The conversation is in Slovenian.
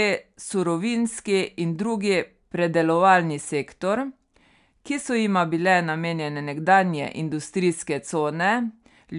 surovinski, in drugi, predelovalni sektor, ki so jima bile namenjene nekdanje industrijske cone,